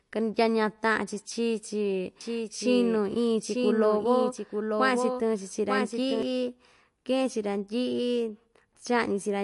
kan ndyaña ta'an‑chi chii‑chi chinu iin‑chi kuu lobo kua'an‑chi tɨɨn‑chi chi randyi'i keen‑chi randyi'i cha'ñi‑chi